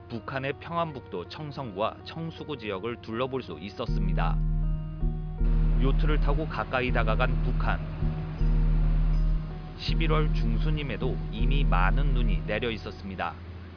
북한의 평안북도 청성구와 청수구 지역을 둘러볼 수 있었습니다. 요트를 타고 가까이 다가간 북한. 11월 중순임에도 이미 많은 눈이 내려 있었습니다.